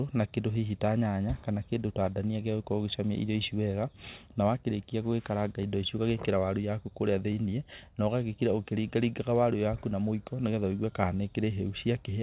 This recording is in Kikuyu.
na kĩndũ hihi ta nyanya kana kĩndũ ta ndania gĩa gũkorwo ũgĩcamia irio ici wega. Na wakĩrĩkia gũgĩkaranga indo icio ũgagĩkĩra waru yaku kũrĩa thĩiniĩ, na ũgagĩkĩra ũkĩringa ringaga waru yaku na mũiko, nĩgetha wigue kana nĩ ikĩrĩ hĩu. Ciakĩhĩa